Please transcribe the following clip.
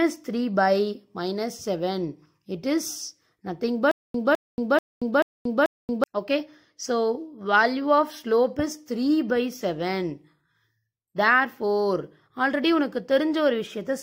three by minus seven it is nothing but okay so value of slope is 3 by 7 therefore already உனக்கு தெரிஞ்ச ஒரு விஷயத்த